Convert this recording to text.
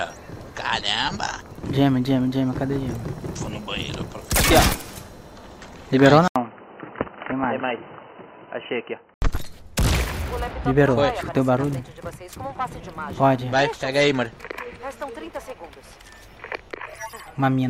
Caramba. Gema, gema, gema. Cadê gema? Vou no banheiro. Aqui, ó. Liberou mais. não. Tem mais. Tem mais. Achei aqui, ó. Liberou. Escutei o barulho? Pode. Vai, pega aí, mano. Restam 30 segundos. Uma mina.